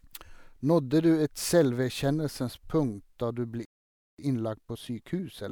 - Nådde du et selverkjennelsens punkt da du ble innlagt på sykehus,